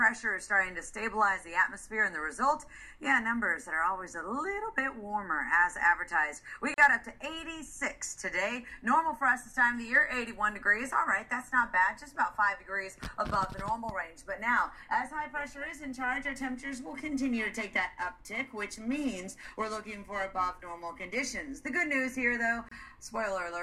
pressure is starting to stabilize the atmosphere and the result, yeah, numbers that are always a little bit warmer as advertised. We got up to 86 today. Normal for us this time of the year, 81 degrees. All right, that's not bad. Just about five degrees above the normal range. But now, as high pressure is in charge, our temperatures will continue to take that uptick, which which means we're looking for above normal conditions. The good news here, though, spoiler alert,